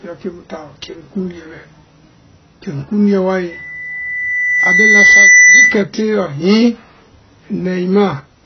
yɔ kiinú taɔ keŋkundúɛ bɛ keŋkundúɛ wae a bee lasa gbi kɛ teeɔ hiŋí naĩ mã.